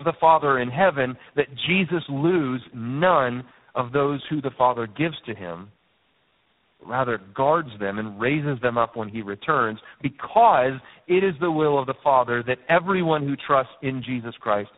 the Father in heaven that Jesus lose none of those who the Father gives to him, rather guards them and raises them up when he returns, because it is the will of the Father that everyone who trusts in Jesus Christ